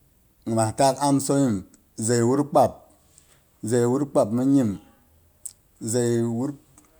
nyimah takh amsonyim, zai wur kpab, zai wur kpab ni nyim, zai